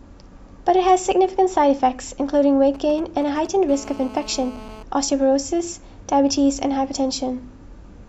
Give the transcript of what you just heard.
but it has significant side effects including weight gain and a heightened risk of infection osteoporosis diabetes and hypertension